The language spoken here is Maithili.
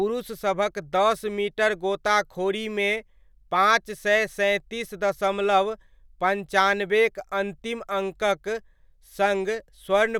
पुरुषसभक दस मीटर गोताखोरीमे पाँच सय सैँतीस दशमलव पञ्चानब्बेक अन्तिम अङ्कक सङ्ग स्वर्ण